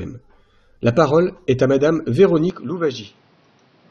La parole est à Madame Véronique Louwagie.